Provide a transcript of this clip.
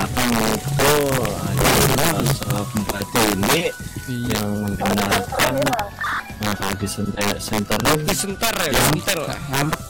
belakang itu ada sosok bupati ini iya. yang menggunakan Nah kalau disenter senterin disenter ya, disentel ngambek